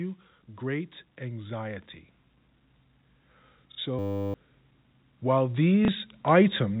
you great anxiety. So, while these items